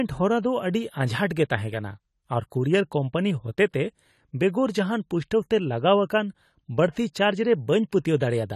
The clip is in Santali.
ᱦᱚᱨᱟ ᱫᱚ ᱟᱹᱰᱤ ᱟᱡᱷᱟᱴ ᱜᱮ ᱛᱟᱸᱦᱮ ᱠᱟᱱᱟ ᱟᱨ ᱠᱩᱨᱤᱭᱟᱨ ᱠᱳᱢᱯᱟᱱᱤ ᱦᱚᱛᱮᱛᱮ ᱵᱮᱜᱚᱨ ᱡᱟᱦᱟᱱ ᱯᱩᱥᱴᱟᱹᱣ ᱛᱮ ᱞᱟᱜᱟᱣ ᱟᱠᱟᱱ ᱵᱟᱹᱲᱛᱤ ᱪᱟᱨᱡ ᱨᱮ ᱵᱟᱹᱧ ᱯᱟᱹᱛᱭᱟᱹᱣ ᱫᱟᱲᱮᱭᱟᱫᱟ